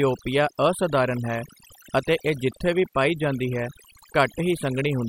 amblyopia ਅਸਧਾਰਨ ਹੈ ਅਤੇ ਇਹ ਜਿੱਥੇ ਵੀ ਪਾਈ ਜਾਂਦੀ ਹੈ, ਘੱਟ ਹੀ ਸੰਘਣੀ